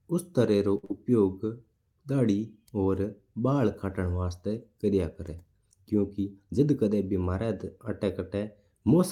उस्तरा रा उपयोग दाड़ी और बाल कटण वास्ता उपयोग लिया करा है। जब कद भी मान आटा नासर